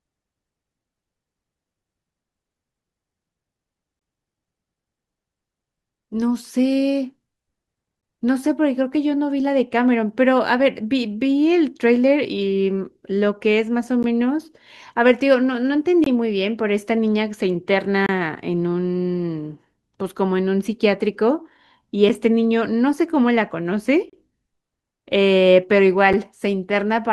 No sé, no sé, porque creo que yo no vi la de Cameron, pero a ver, vi, vi el tráiler y mm, lo que es más o menos, a ver, tío, no, no entendí muy bien, por esta niña que se interna en un, pues como en un psiquiátrico, y este niño, no sé cómo la conoce, eh, pero igual, se interna para